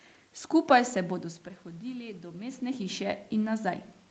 Skupaj se bodo sprehodili do Mestne hiše in nazaj.